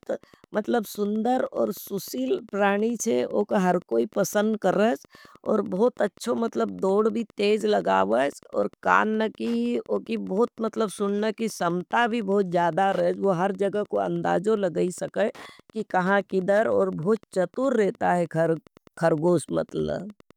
सुन्दर और सुसिल प्राणी छे। उका हर कोई पसंद कर रहे हैं और बहुत अच्छो दोड़ भी तेज लगा वाईश। और समता भूँ ज़्यादा रहे, वो हर जगा को अंदाजो लगई सके, कहा किदर और भूँ चतूर रहता है खर खरगोष मतलब।